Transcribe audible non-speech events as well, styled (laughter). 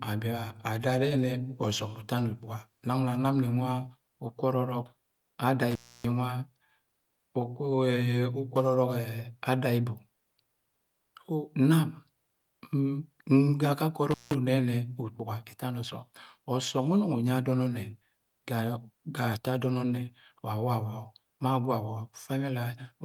abib, adoro ayẹnẹ ọsọm uta ni ukpuga. Nang na nam nni nwa ukwọrọ ọrọk ẹ (hesitation) andiibo. Nam (hesitation) ga akake ọrọk nne yẹnẹ ukpuga ẹta ọsọm. Ọsọm we̱ unọng unyie adon ọnnẹ, ga ato adọn ọnnẹ wa wawo ma gwawọ. Family